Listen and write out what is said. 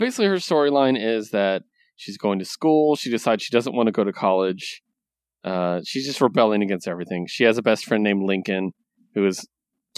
basically, her storyline is that she's going to school. She decides she doesn't want to go to college. Uh, she's just rebelling against everything. She has a best friend named Lincoln, who is